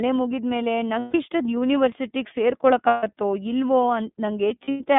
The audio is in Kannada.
ಮುಗಿದ್ಮೇಲೆ ನಂಗಿಷ್ಟದ್ ಯೂನಿವರ್ಸಿಟಿಗ್ ಸೇರ್ಕೊಳಕ್ಕಾಗತ್ತೋ ಇಲ್ವೋ ಅಂತ ನಂಗ್ ಚಿಂತೆ